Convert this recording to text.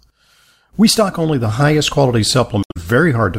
We stock only the highest quality supplements, very hard to